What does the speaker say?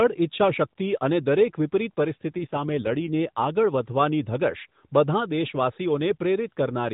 દૃઢ ઇચ્છાશક્તિ અને દરેક વિપરિત પરિસ્થિતિ સામે લડીને આગળ વધવાની ધગશ બધાં દેશવાસીઓને પ્રેરિત કરનારી